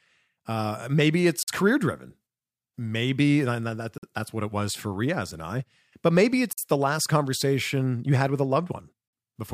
Uh, maybe it's career driven. Maybe and that, that's what it was for Riaz and I. But maybe it's the last conversation you had with a loved one before